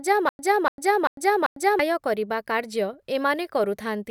ଅଦାୟ କରିବା କାର୍ଯ୍ୟ, ଏମାନେ କରୁଥାନ୍ତି